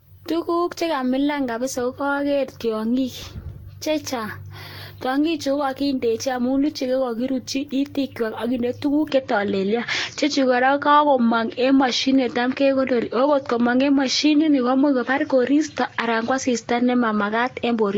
Tuguuk chekamilan mising KO tyangik chechang Chemiten